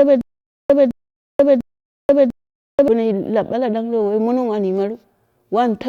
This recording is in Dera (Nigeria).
dim luu bala bumse wai monou am yimu ru, wani tabu